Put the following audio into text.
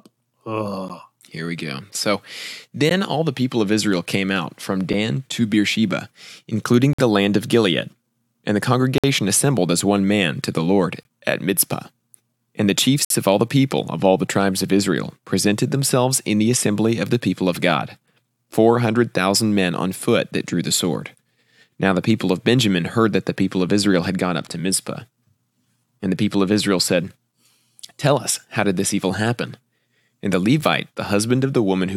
Ugh. Here we go. So then all the people of Israel came out from Dan to Beersheba, including the land of Gilead. And the congregation assembled as one man to the Lord at Mizpah. And the chiefs of all the people of all the tribes of Israel presented themselves in the assembly of the people of God. 400,000 men on foot that drew the sword. Now the people of Benjamin heard that the people of Israel had gone up to Mizpah. And the people of Israel said, Tell us, how did this evil happen? And the Levite, the husband of the woman who